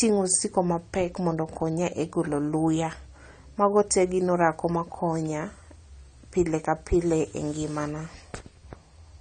ting'o osigo mapek mondo okonya e golo luya . Mago te gin orako ma konya pile ka pile e ngimana .